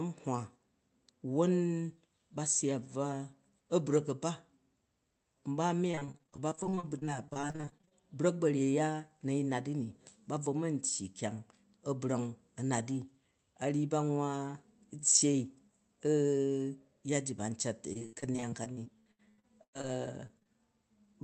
nhwa, won ba su wa bvwa, a̱ brak a ba, nba meyang ku ba bvo man bu̱naat ba na, brak bu a̱ryei a na yin nat i ni ba bvo man tyi kyang a brang a̱ nat i a ryi ba ba nwwa tyyee yya ji ba ncat ka̱ne yang ka ni